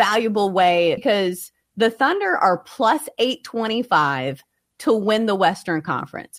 valuable way because the Thunder are plus 825 to win the Western Conference.